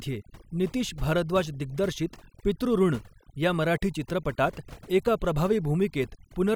मध्ये नितीश भारद्वाज दिग्दर्शित पितृऋण या मराठी चित्रपटात एका प्रभावी भूमिकेत